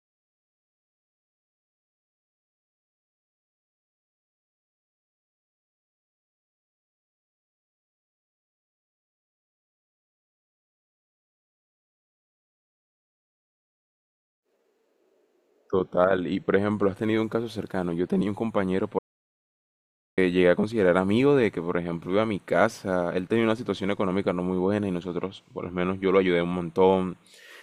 Total, y por ejemplo, has tenido un caso cercano. Yo tenía un compañero, por que llegué a considerar amigo de que, por ejemplo, iba a mi casa. Él tenía una situación económica no muy buena y nosotros, por lo menos yo lo ayudé un montón,